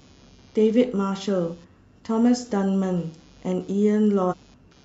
David Marshall Thomas Dunman and Ian Loy